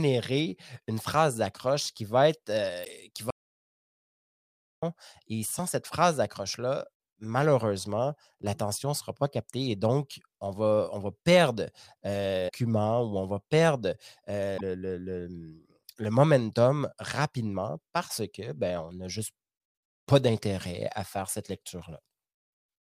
générer une phrase d'accroche qui va être, euh, qui va Et sans cette phrase d'accroche-là, malheureusement, l'attention ne sera pas captée et donc on va, on va perdre le document ou on va perdre le, le momentum rapidement parce que ben, on n'a juste pas d'intérêt à faire cette lecture-là.